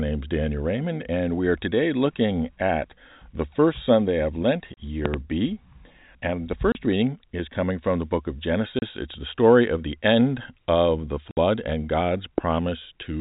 name is Daniel Raymond, and we are today looking at the first Sunday of Lent, Year B. And the first reading is coming from the book of Genesis. It's the story of the end of the flood and God's promise to